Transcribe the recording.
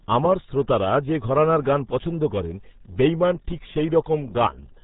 আমার শ্রোতারা যে ঘরানার গান পছন্দ করেন, 'বেঈমান' ঠিক সেই রকম গান